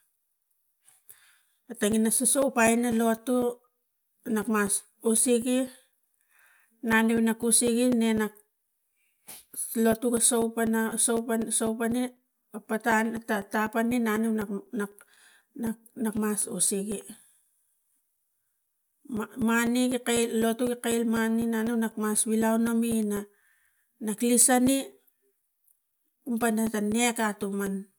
tangina sosopai lo lotu nak mas usege na neu ga kusuge nena lotu ga so pana so pane otan tapare nan neu ga na nakmas usege mani ga kai lotu ga kai mani nakmas vilau na me nak lis ane pana ta ne atuman.